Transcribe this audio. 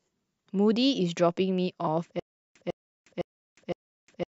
Moody is dropping me off